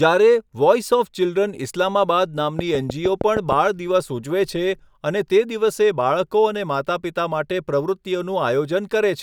જ્યારે, voice of children Islamabad નામની NGO. પણ બાળદિવસ ઉજવે છે અને તે દિવસે બાળકો અને માતાપિતા માટે પ્રવૃત્તિઓનું આયોજન કરે